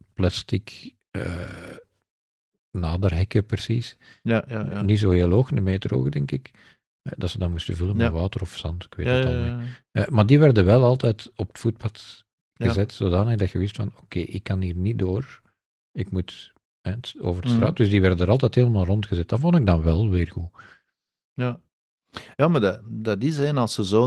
plastic uh, naderhekken, precies. Ja, ja, ja. Niet zo heel hoog, een meter hoog, denk ik. Eh, dat ze dan moesten vullen met water of zand, ik weet het al niet. maar die werden wel altijd op het voetpad gezet, zodanig dat je wist van, oké, ik kan hier niet door. Ik moet over de mhm. straat. Dus die werden er altijd helemaal rondgezet. Dat vond ik dan wel weer goed. Ja, ja maar dat, dat is, als ze zo'n